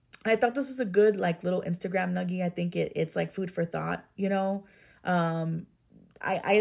I thought this was a good like little Instagram nugget. I think it it's like food for thought, you know. Um, I I